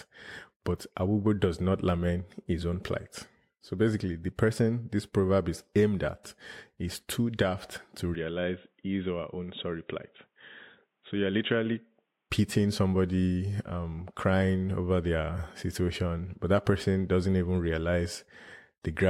but Awugbo does not lament his own plight. So basically, the person this proverb is aimed at is too daft to realize his or her own sorry plight. So you're literally pitying somebody, um, crying over their situation, but that person doesn't even realize the